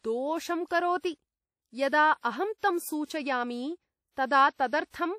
दोषं करोति, यदा अहं तं सूचयामि तदा तदर्थं